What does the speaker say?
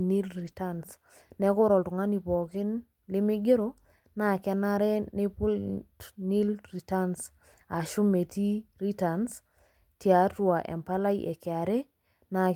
nill returns neaku ore olntungani pookin lemigero naa kenare neiput returns arashu metii returns tiatua empalai e KRA na